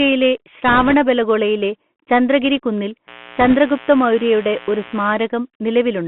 ശ്രാവണബെലഗോളയിലെ ചന്ദ്രഗിരി കുന്നിൽ ചന്ദ്രഗുപ്ത മൗര്യയുടെ ഒരു സ്മാരകം നിലവിലുണ്ട്.